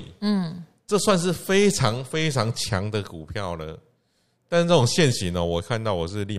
嗯，这算是非常非常强的股票了。但是这种现形呢，我看到我是立